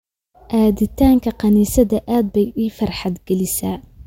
Aaditaanka kaniisadda aad bay ii farxad gelisaa